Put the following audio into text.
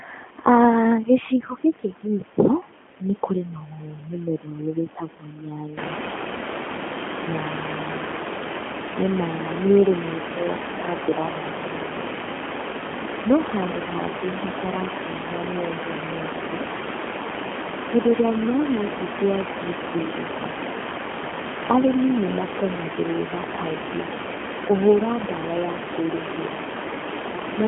Gicigo gĩkĩ gitũ, nĩ kũrĩmagwo mũmera ũyũ wĩtagwo nyanya, naa nĩma nĩũrĩmĩtwo na njĩra nene mũno, no handũ hangĩ hatarakenia mũndũ nĩ atĩ, hĩndĩ ĩrĩa nyanya ici ciathiĩ kwĩruha, arĩmi nĩmatengagĩrĩra kaingĩ kũhũra ndawa ya kwĩruhia. Na